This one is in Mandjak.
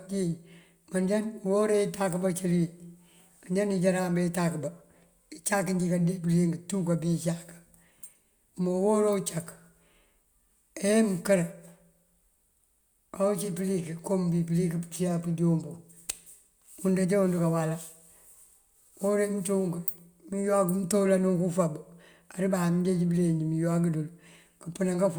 bukal njí uwora wí itakuba cëli wí manjá nijaran bá itakuba icak njí kade bëliyëng tú kabí icak. Me uwora ucak emënkër awucí pëliki kom bí pëlik pëţe pëjoon puŋ wund ajá wund kawala. Uwora wí mënţú wuŋ mëyuwag wí mëntoolan wunk ufab aduka amënjeej bëleenj yoog dul këpënan